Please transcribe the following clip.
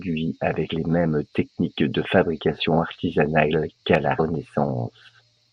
produits avec les mêmes techniques de fabrication artisanales qu'à la Renaissance.